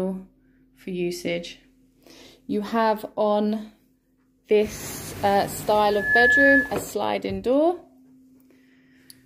for usage. You have on this uh, style of bedroom a sliding door,